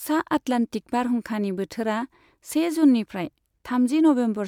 सा आटलान्टिक बारहुंखानि बोथोरा से जूननिफ्राय थामजि नबेम्बरसिम